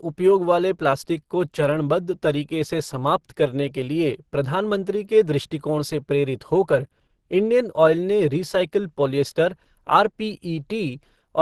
उपयोग वाले प्लास्टिक को चरणबद्ध तरीके से समाप्त करने के लिए प्रधानमंत्री के दृष्टिकोण से प्रेरित होकर, इंडियन ऑयल ने रीसाइकिल पॉलिएस्टर आरपीईटी